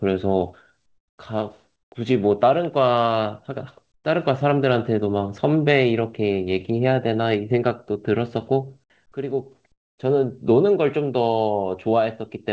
그래서 가, 굳이 뭐 다른 과, 하가- 다른 과 사람들한테도 막 선배 이렇게 얘기해야 되나 이 생각도 들었었고, 그리고 저는 노는 걸 좀 더 좋아했었기